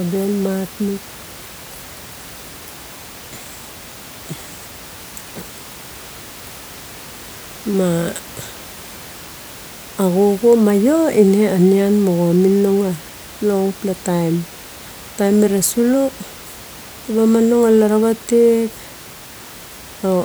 mat me ma xoxo ma io ine a nian moxa. Mininong lano plu taem. Taem mina sulo taba monong a laravat lek,